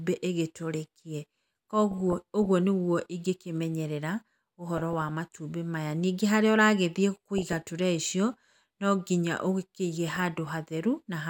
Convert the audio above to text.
ĩgĩtũrĩkie. Kũoguo ũguo nĩguo ingĩkĩmenyerera ũhoro wa matumbĩ maya. Ningĩ harĩa ũragĩthiĩ kũiga turee icio, no nginya ũgĩkĩige handũ hatheru na